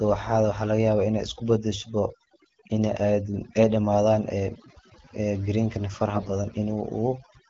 waxaaga waxaa lagayaaba inay isku badasho ini ay dhamaadan ee green kan faraha badan inu u